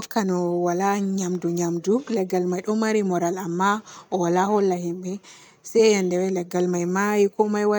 hokka no waala nyamdu nyamdu. Leggal may ɗo maari moral amma o waala holla himɓe se yende leggal may maayi komoy